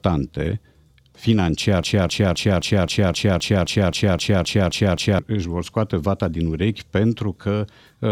importante, financiar, își vor scoate vata din urechi pentru că